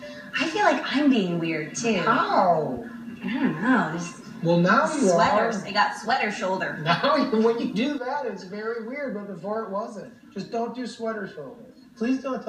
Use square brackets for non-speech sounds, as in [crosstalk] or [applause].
[laughs] I feel like I'm being weird too. How? I don't know. Just well, now you sweaters. Are. They got sweater shoulder. [laughs] Now, when you do that, it's very weird. But before it wasn't. Just don't do sweater shoulder. Please don't